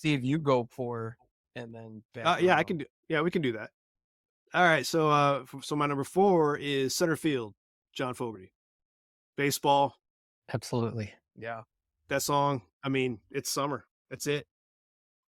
Steve, you go for, and then uh, yeah, I can do. Yeah, we can do that. All right. So, uh, so my number four is center field, John Fogerty, baseball. Absolutely. Yeah. That song. I mean, it's summer. That's it.